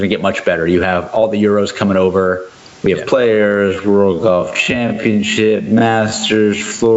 going to get much better. You have all the Euros coming over. We have yeah. players, World Golf Championship, Masters, Florida